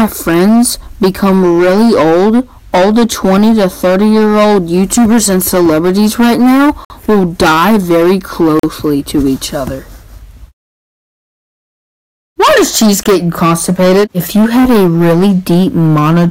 friends become really old, all the 20 to 30 year old YouTubers and celebrities right now will die very closely to each other. Why does cheese get you constipated? If you had a really deep monotone